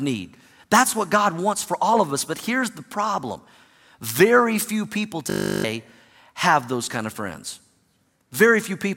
need. That's what God wants for all of us. But here's the problem very few people today have those kind of friends. Very few people.